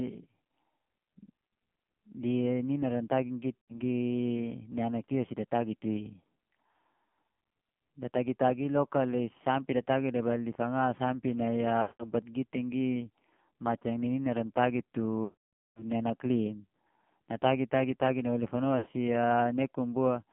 ni nina ratagi gitinggi ni anak ira datagi tua i. Datagi-tagi i loka le sampe datagi dabail di fanga sampe nai tompat ngitinggi macan ni ninan ratagi tu ni anak lim, natagi-tagi tagi nawel fano si anekun bo